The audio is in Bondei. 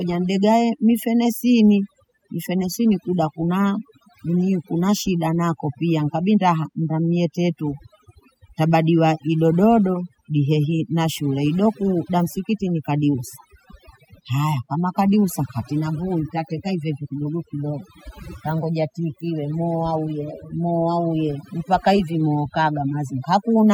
nyandega e, mifenesini. Mifenesini kunda kuna, kuna nini hi shida nako pia. Nkabinda ndamietetu. Tabadiwa idododo, dihehi na shule. Idoku damsikitini kadihusa. Haya, kamakadihusa katina bui. Tateka hivyo hivyo kidogo kidogo. Tanguja tikiwe, mua uye, mua uye. Mpaka hivyo mua kaga mazi nkakuna.